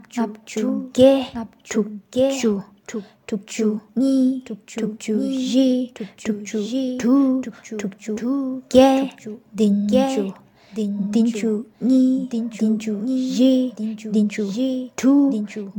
ནེབ་ཆུ་ཐུག། ནེབ་ཆུ་གྱ། ཐུག་ཆུ། ཐུག་ཆུ་ནེ། ཐུག་ཆུ་ཟེ། ཐུག་ཆུ་ཐུག། ཐུག་ཆུ་གྱ།